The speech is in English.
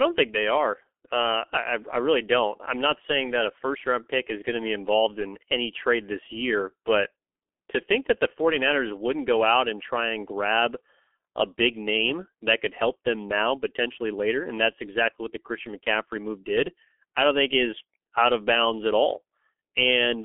don't think they are. Uh, I, I really don't. I'm not saying that a first round pick is going to be involved in any trade this year, but to think that the 49ers wouldn't go out and try and grab a big name that could help them now, potentially later, and that's exactly what the Christian McCaffrey move did, I don't think is out of bounds at all. And